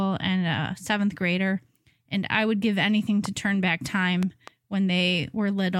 and a seventh grader, and I would give anything to turn back time when they were little